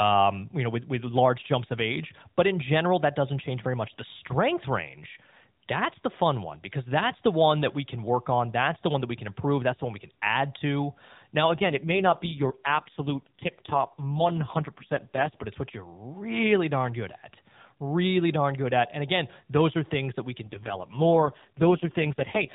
Um, you know, with, with large jumps of age, but in general, that doesn't change very much. The strength range, that's the fun one because that's the one that we can work on. That's the one that we can improve. That's the one we can add to. Now, again, it may not be your absolute tip top 100% best, but it's what you're really darn good at. Really darn good at. And again, those are things that we can develop more. Those are things that, hey,